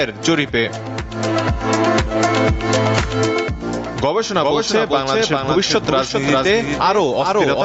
জরিপে গবেষণা বলছে বাংলাদেশের ভবিষ্যৎ রাজনীতিতে আরও অস্থিরতা দেখা